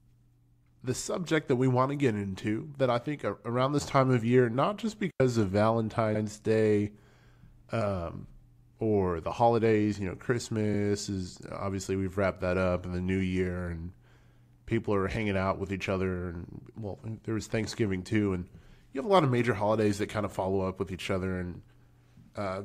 the subject that we want to get into that I think around this time of year, not just because of Valentine's Day um, or the holidays, you know, Christmas is obviously we've wrapped that up and the new year and people are hanging out with each other. And well, there was Thanksgiving too. And you have a lot of major holidays that kind of follow up with each other, and uh,